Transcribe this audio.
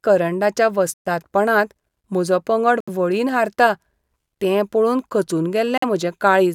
करंडाच्या वस्तादपणांत म्हजो पंगड वळीन हारता तें पळोवन खचून गेल्लें म्हजें काळीज.